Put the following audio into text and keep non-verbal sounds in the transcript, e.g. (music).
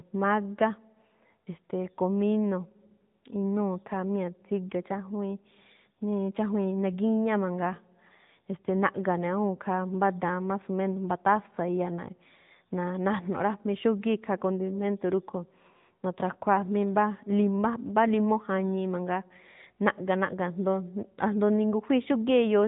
mágá, e̱ste̱e̱ comino, inúu khaa míña̱ tsíga chájwíin, mí chájwíin iná gíñá mangaa, e̱ste̱e̱, na̱ꞌga̱ ne̱ awúun khaa mbá ndaa, más o menos mbá taza iya na- na- najno̱ꞌ rá, mí xúgíí khaa condimento rúꞌkho̱ꞌ natrajkhuáa, mí mbá li (hesitation) bá mbá limóo jañii mangaa, naꞌga̱, naꞌga̱ jndo ajndo ningujwíi xúgíí eyoo,